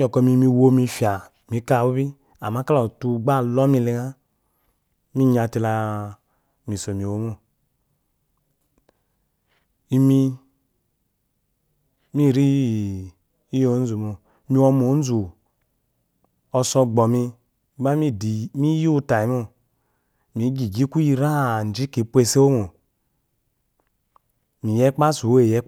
bwɔkwɔ imimi mifia mikawubi amma kwɔte alɔmi lenga minyate la miso miwo mo imi miriyi ozumo iyi ɔmaozu es ɔsɔgbomi gbamiyan tayimo migyigyi kuyi ra ji kipwa esu ewomo miyi ekpasu wu miyi